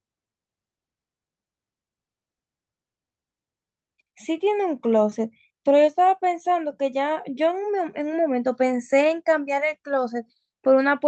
sí tiene un closet. Pero yo estaba pensando que ya, yo en un, mo- en un momento pensé en cambiar el closet por una